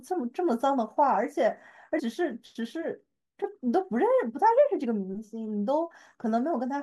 这么这么脏的话，而且而只是只是这你都不认识不太认识这个明星，你都可能没有跟他